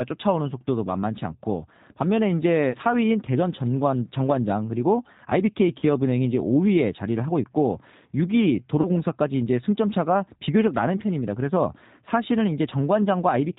쫓아오는 속도도 만만치 않고 반면에 이제 4위인 대전 전관 정관장 그리고 IBK 기업은행이 이제 5위에 자리를 하고 있고 6위 도로공사까지 이제 승점 차가 비교적 나는 편입니다. 그래서 사실은 이제 정관장과 IBK